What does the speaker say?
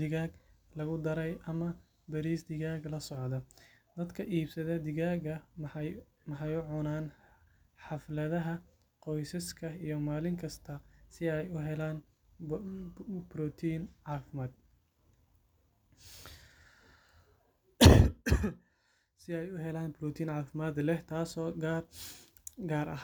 digaag lagu daray ama bariis digaag la socda dadka iibsada digaaga waxay u cunaan xafladaha qoysaska iyo maalin kasta si ay u helaan borotiin caafimaad leh taasoo gaar